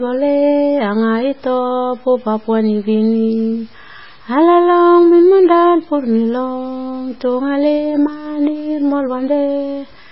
gole anga ito po papua new guinea. A lolong min vandan pur mi long tonga le manir mol va nde